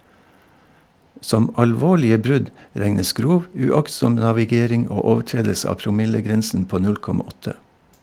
Som alvorlige brudd regnes grov, uaktsom navigering og overtredelse av promillegrensen på 0,8.